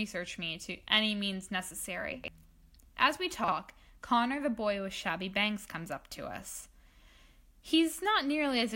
research me to any means necessary. As we talk, Connor, the boy with shabby bangs, comes up to us. He's not nearly as